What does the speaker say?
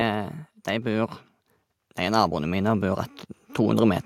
de bor De er naboene mine og bor rett to hundre